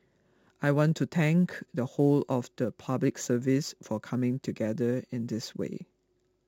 I want to thank the whole of the Public Service for coming together in this way